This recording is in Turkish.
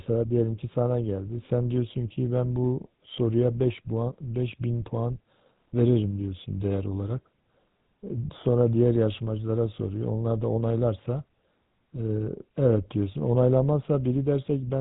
mesela diyelim ki sana geldi. Sen diyorsun ki ben bu soruya 5 puan, 5000 puan veririm diyorsun değer olarak. Ee, Sonra diğer yarışmacılara soruyor. Onlar da onaylarsa e, evet diyorsun. Onaylamazsa biri derse ki ben